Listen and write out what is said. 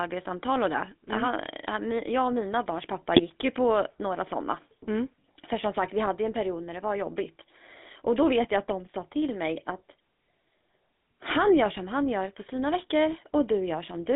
samarbetssamtal och det. Mm. jag och mina barns pappa gick ju på några sådana. Mm. För som sagt, vi hade ju en period när det var jobbigt. Och då vet jag att de sa till mig att han gör som han gör på sina veckor och du gör som du